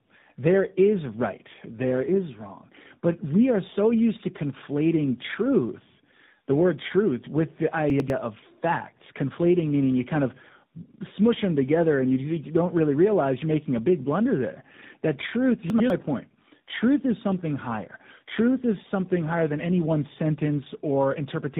There is right. There is wrong. But we are so used to conflating truth, the word truth, with the idea of facts. Conflating meaning you kind of smush them together and you, you don't really realize you're making a big blunder there. That truth, here's my point Truth is something higher. Truth is something higher than any one sentence or